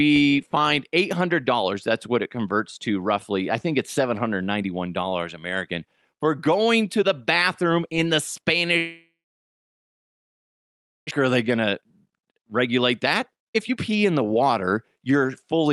be fined $800. That's what it converts to roughly. I think it's $791 American for going to the bathroom in the Spanish are they going to regulate that? If you pee in the water, you're fully